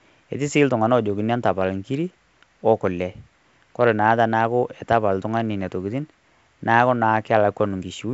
Etii sii iltung'ana ojokini entapal inkiri, o kule. Ore naa pee eaku eitu epal oltung'ani nena tokitin, neku naa kelakwanu enkishuunye,